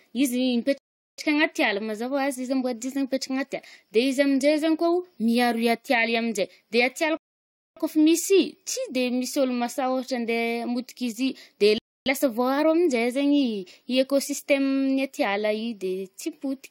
izy mipetraka agnaty ala. Mazava ho azy izy amboadia zay mipetraka agnaty ala. De izy aminje zagny koao miaro iatiala i aminje, de iatiala kôfa misy i, tsy de misy ôlo masà ôhatra ande hamotiki izy ih, de lasa vôaro aminje zaigny i- i- écosystèmen’ny atiala i de tsy potiky